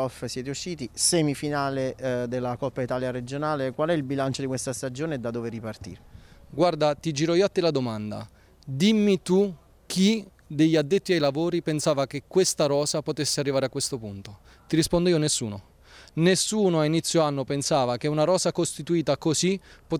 playoff, siete usciti, semifinale eh, della Coppa Italia regionale, qual è il bilancio di questa stagione e da dove ripartire? Guarda, ti giro io a te la domanda, dimmi tu chi degli addetti ai lavori pensava che questa rosa potesse arrivare a questo punto? Ti rispondo io nessuno. Nessuno a inizio anno pensava che una rosa costituita così